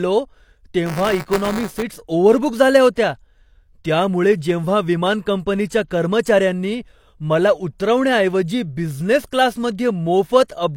गेलो तेव्हा economy seats overbook झाल्या होत्या, त्यामुळे जेव्हा विमान कंपनीच्या कर्मचाऱ्यांनी मला उतरवण्याऐवजी बिझनेस क्लासमध्ये मोफत